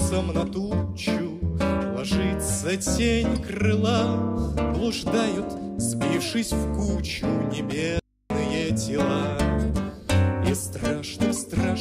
на тучу ложится тень крыла, Блуждают, сбившись в кучу, небесные тела. И страшным-страшным